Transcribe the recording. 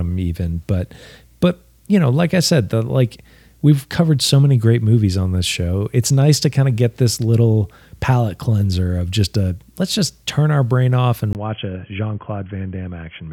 even, but you know, like I said, the like we've covered so many great movies on this show. It's nice to kind of get this little palate cleanser of just a let's just turn our brain off and watch a Jean Claude Van Damme action